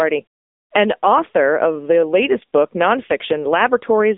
Party and author of the latest book, nonfiction, Laboratories